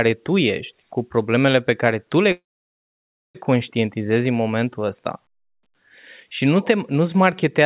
tu ești, cu problemele pe care tu le conștientizezi în momentul ăsta. Și nu te, nu-ți marketează